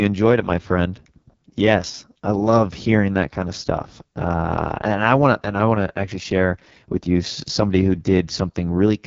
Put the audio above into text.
you enjoyed it, my friend. Yes, I love hearing that kind of stuff. Uh, and I want to and I want to actually share with you somebody who did something really